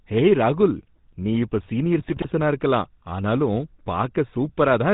ஏய் ராகுல், நீ இப்ப சீனியர் சிட்டிசனா இருக்கலாம், ஆனாலும் பார்க்க சூப்பராதான்